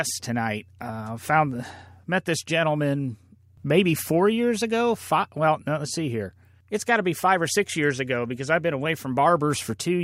guest tonight. Uh, found met this gentleman maybe four years ago. Five, well, no, let's see here. It's got to be five or six years ago because I've been away from Barbers for two